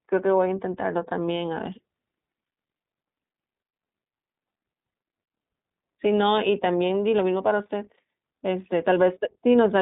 creo que voy a intentarlo también, a ver. Sí, no, y también di lo mismo para usted. Este, tal vez si nos